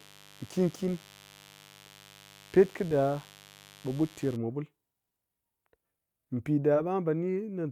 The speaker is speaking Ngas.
nkin nkin pet kɨɗa ɓe ɓut termwa ɓul, piɗa ɓe nghan po ni kini